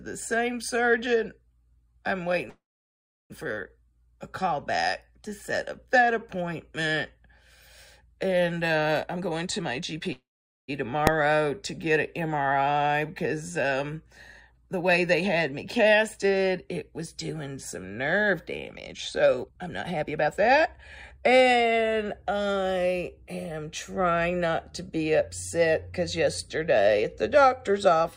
the same surgeon. I'm waiting for a call back to set up that appointment. And uh, I'm going to my GP tomorrow to get an MRI because um, the way they had me casted, it was doing some nerve damage. So I'm not happy about that. And I am trying not to be upset because yesterday at the doctor's office